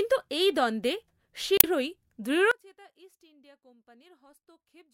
কিন্তু এই দ্বন্দ্বে শীঘ্রই দৃঢ়চেতা